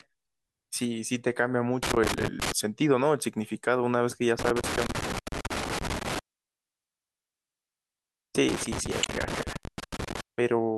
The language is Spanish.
sí, sí te cambia mucho el, el sentido, ¿no? El significado una vez que ya sabes qué onda. Sí, sí, sí, es migajera, pero